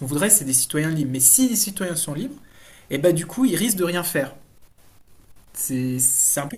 qu'on voudrait, c'est des citoyens libres. Mais si les citoyens sont libres, et ben, du coup, ils risquent de rien faire. C'est c'est un peu